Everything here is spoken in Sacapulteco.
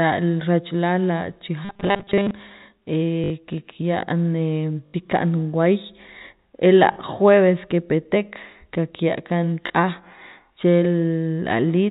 rachalaal li achen he kikya' kika'n waay ela' jueves kepetek, kakya' kaan k'aj che li aliit